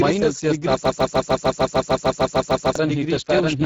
minus degree Celsius ತಾಪಮಾನವು, ಫ್ಯಾರೆನ್ಹೀಟ್ನಷ್ಟೇ